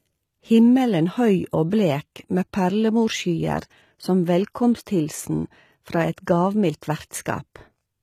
Himmelen høy og blek, med perlemorsskyer som velkomsthilsen fra et gavmildt vertskap.